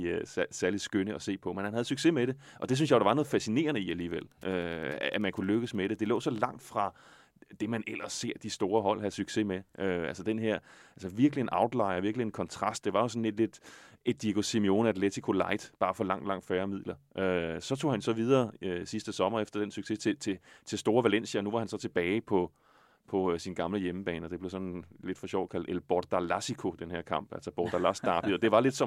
øh, særlig skønne at se på. Men han havde succes med det, og det synes jeg, der var noget fascinerende i alligevel, at man kunne lykkes med det. Det lå så langt fra, det, man ellers ser de store hold have succes med. Øh, altså den her, altså virkelig en outlier, virkelig en kontrast. Det var jo sådan lidt, lidt et Diego Simeone Atletico Light, bare for langt, langt færre midler. Øh, så tog han så videre øh, sidste sommer efter den succes til, til, til Store Valencia, og nu var han så tilbage på, på øh, sin gamle hjemmebane, og det blev sådan lidt for sjov kaldt El Bordalasico, den her kamp, altså Bordalas derby, og det var lidt som